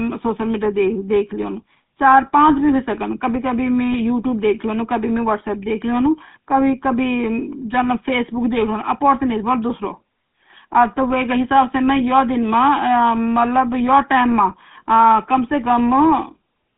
social media देखि लेंदु चार पांच जन कभो कभी मि यू तुब देखि लेंदु कभी मि व्हाट्सप्प देखि लेंदु कभी कभी जन फेसबुक देख लेंदू तोह वे की हिसाब से में यो दिन मा यो टेम